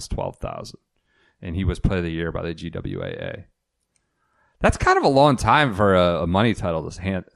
12,000. And he was Player of the Year by the GWAA. That's kind of a long time for a, a money title to